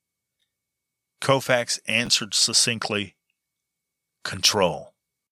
Koufax answered succinctly, control,